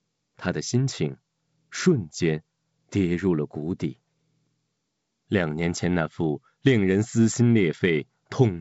他的心情瞬间跌入了谷底。两年前那副令人撕心裂肺、痛